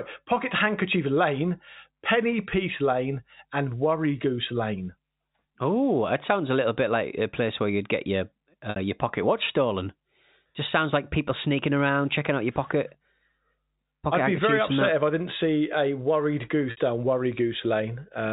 Pocket Handkerchief Lane, Penny Peace Lane, and Worry Goose Lane. Oh, that sounds a little bit like a place where you'd get your uh, your pocket watch stolen. Just sounds like people sneaking around, checking out your pocket. I'd be very upset if I didn't see a worried goose down Worry Goose Lane.